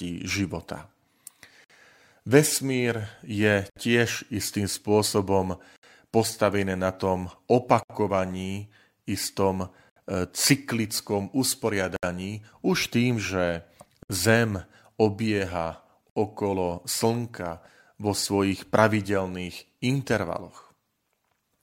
života. Vesmír je tiež istým spôsobom postavené na tom opakovaní, istom e, cyklickom usporiadaní, už tým, že Zem obieha okolo Slnka vo svojich pravidelných intervaloch.